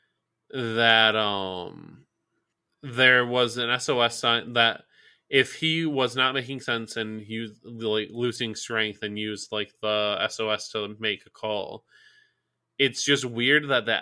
that um there was an SOS sign that if he was not making sense and he was like losing strength and used like the SOS to make a call, it's just weird that the